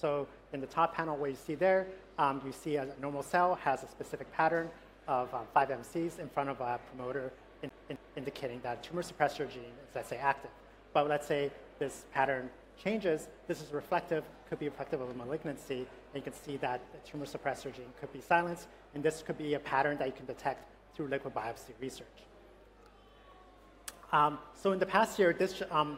So in the top panel where you see there, um, you see a normal cell has a specific pattern of 5-MCs um, in front of a promoter indicating that tumor suppressor gene is, let's say, active. But let's say this pattern changes, this is reflective, could be reflective of a malignancy, and you can see that the tumor suppressor gene could be silenced, and this could be a pattern that you can detect through liquid biopsy research. Um, so in the past year, this, um,